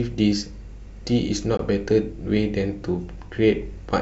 this these is no better way than to create